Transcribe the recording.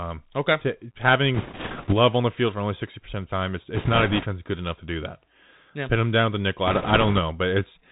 Um, okay. To, having Love on the field for only 60% of the time, it's, it's not a defense good enough to do that. Yeah. Pin him down with a nickel. I, I don't know, but it's